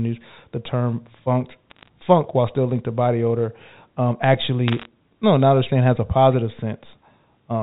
the term "funk" funk while still linked to body odor um, actually, no, now they're saying has a positive sense